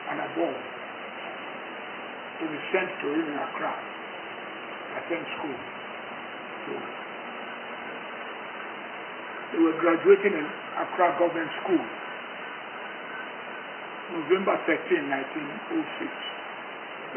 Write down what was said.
and above to be sent to him in Accra, attend school. So they were graduating in Accra Government School, November 13, 1906.